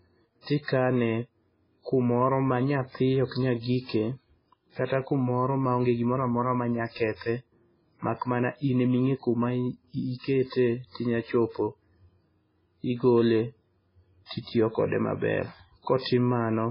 tikane kumoro ma nyathi ok nyal gike kata kumoro maonge gimoro amora manyakethe. Mak mana in ema ing'e kuma inya ketee, tinyachopo igole titiyo kode maber. Kotim mano